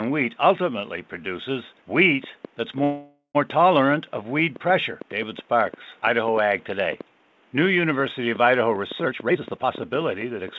wheat ultimately produces wheat that's more tolerant of weed pressure. David Sparks, Idaho Ag Today. New University of Idaho research raises the possibility that